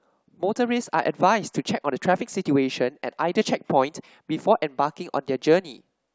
motorists are advised to check on the traffic situation at either checkpoint before embarking on their journey